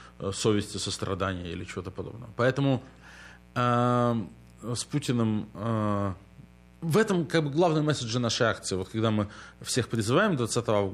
э, совести, сострадания или чего-то подобного. Поэтому э, с Путиным э, в этом как бы главный месседж нашей акции. Вот когда мы всех призываем 20